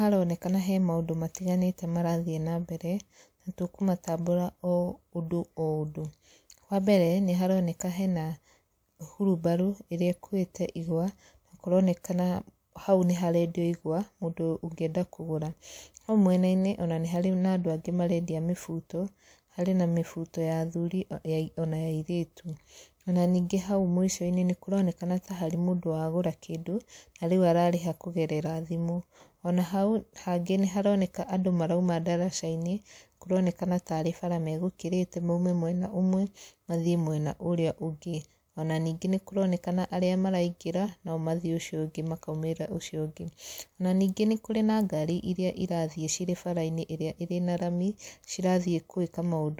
haronekana he maũndũ matiganĩte marathiĩ na mbere nĩtũkũmatambũra oũndũ oũndũ, wambere nĩ haroneka hena hurubaro ĩrĩa ĩkuĩte ihũa na kũronekana hau nĩ harendio igũa mũndũ ũngĩenda kũgũra, hau mwenainĩ nĩ harĩ na andũ angĩ marendia mĩhuto, harĩ mihuto ya athuri ona ya airĩtu ona ningĩ hau mwicoinĩ kũronekana ta harĩ mũndũ wagũra kĩndũ na rĩũ ararĩha kũgerera thimu. Ona hau hangĩ nĩharoneka marauma ndaracainĩ kũronekana tarĩ bara megũkĩrĩte maũme mwena ũmwe mathii mwena ũrĩa ũngĩ, ona ningĩ nĩkũronekana arĩa maraingĩra nomathii ũcio ũngĩ makaũmĩrĩra ũcio ũngĩ, na ningĩ nĩ kũrĩ na gari irĩa cirĩ barainĩ ya rami cirathii gwĩka maũndũ